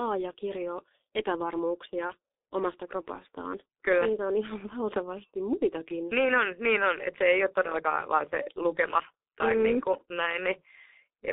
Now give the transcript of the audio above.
laaja kirjo epävarmuuksia omasta kropastaan. Kyllä. Niitä on ihan valtavasti muitakin. Niin on, niin on. Että se ei ole todellakaan vaan se lukema tai mm. niin kuin näin. Niin- ja